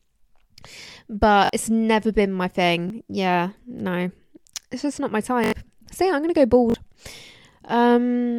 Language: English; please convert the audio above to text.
But it's never been my thing. Yeah, no. It's just not my type. See, I'm going to go bald. Um,